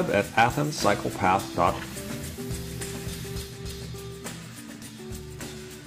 at athenscyclepath.com.